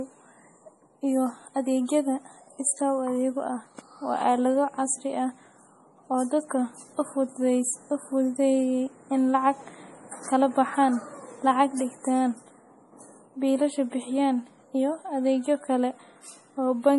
iyo adeegyada iskaa-u-adeegga ah waa aalado casri ah oo dadka u fududeeya inay lacag kala baxaan, lacag dhigtaan, biilasha bixiyaan, iyo adeegyo kale oo